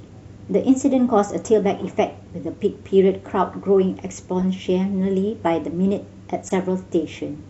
the incident caused a tailback effect with the peak period crowd growing exponentially by the minute at several station